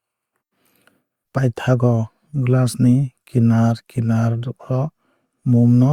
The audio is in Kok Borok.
Paithago glass ni kinar kinar o mum no